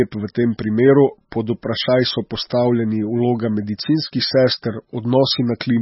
v tem primeru, pod vprašaj so postavljeni vloga medicinskih sester, odnosi na